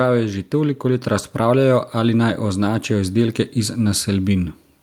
države že toliko let razpravljajo, ali naj označijo izdelke iz naselbin?